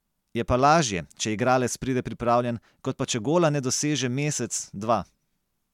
Je pa lažje, če igralec pride pripravljen, kot pa če gola ne doseže mesec, dva.